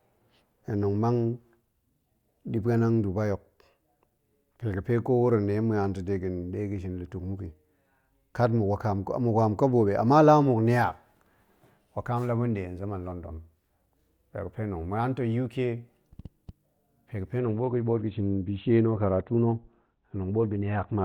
hen tong mang ɗi pa̱anang ndubai hok pe ga̱ fe kowuro ɗe ma̱an ni de ga̱n ɗe ga̱ shin lutuk muk i kat ma̱ wakam, ma̱ wam kobo ɓe ama la muk niak wakam la ba̱n nɗe hen zem a london, pe ga̱ fe tong ma̱an to uk, pe ga̱ fe tong ḇoot ga̱ ɓoot shin bishie na̱, karatu na̱, tong ɓoot ga̱ niak ma